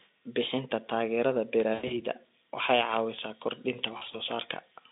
Bixinta taageerada beeralayda waxay caawisaa kordhinta wax soo saarka.